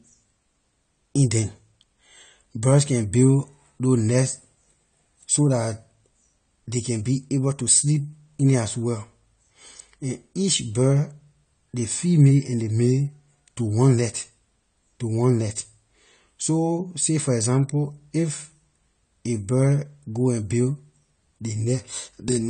in them. Birds can build those nest so dah they can able to sleep in it as well and each bird ley female and ley male to one net to one net so say for example if a bird go and build ley net ley